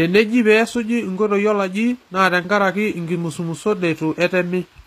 Teneji peesuji enkoitoi olaji, na tenkaraki inkimusumusot neitu etemi.